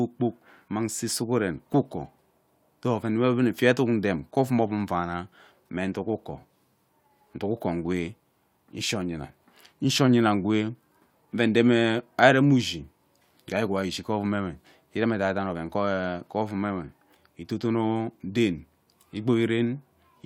kpok mmang nse sughuren gee egbog nwe oven we ene fiet eduk urem gea oum ovum uvana mme nduk uko, nduk uko ngwe nshi oyina ushi oyima ugwee ewe rem ushi we ari igwai ishi ke ovum nwet irem edaiden ishi ke ovum nwe idodono den igbo ren